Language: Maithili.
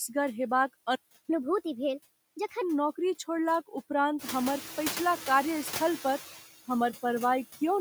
एसगर हेबाक अनुभूति भेल जखन नौकरी छोड़लाक उपरान्त हमर पछिला कार्यस्थल पर हमर परवाहि किओ